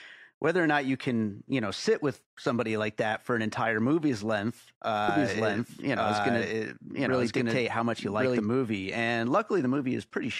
whether or not you can, you know, sit with somebody like that for an entire movie's length, uh, it, you know, is going to really dictate how much you like the movie. And luckily, the movie is pretty